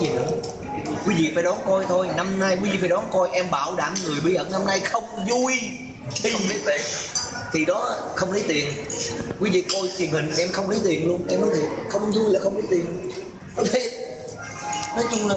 gì nữa quý vị phải đón coi thôi năm nay quý vị phải đón coi em bảo đảm người bí ẩn năm nay không vui thì không lấy tiền. thì đó không lấy tiền quý vị coi truyền hình em không lấy tiền luôn em nói thiệt không vui là không lấy tiền thế nói chung là